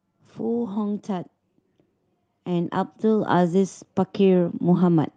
Foo Hong Tatt and Abdul Aziz Pakkeer Mohamed